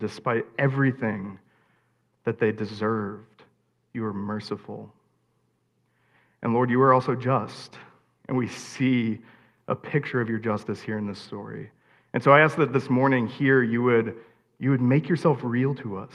despite everything that they deserved, you were merciful. And Lord, you are also just. And we see a picture of your justice here in this story. And so I ask that this morning here you would, you would make yourself real to